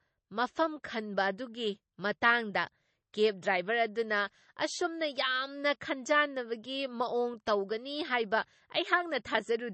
ꯃꯐꯝ ꯈꯟꯕ ꯑꯗꯨꯒꯤ ꯃꯇꯥꯡꯗ ꯀꯦꯕ ꯗ꯭ꯔꯥꯏꯕꯔ ꯑꯗꯨꯅ ꯑꯁꯨꯝꯅ ꯌꯥꯝꯅ ꯈꯟꯖꯥꯟꯅꯕꯒꯤ ꯃꯋꯣꯡ ꯇꯧꯒꯅꯤ ꯍꯥꯏꯕ ꯑꯩꯍꯥꯛꯅ ꯊꯥꯖꯔꯨꯗꯦ